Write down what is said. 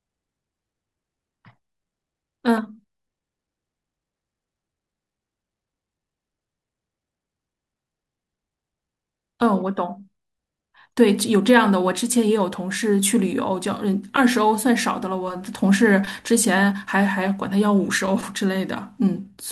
嗯嗯，我懂。对，有这样的。我之前也有同事去旅游，叫嗯二十欧算少的了。我的同事之前还还管他要五十欧之类的。嗯，所